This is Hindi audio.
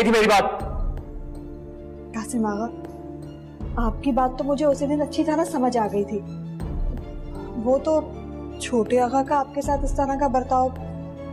थी मेरी बात कासिम आगा आपकी बात तो मुझे उसी दिन अच्छी तरह समझ आ गई थी वो तो छोटे आगा का आपके साथ इस तरह का बर्ताव